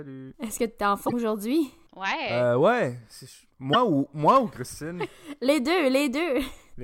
salut! Est-ce que tu es en forme aujourd'hui? Ouais! Euh, ouais! Moi ou, moi ou Christine? les deux, les deux! Les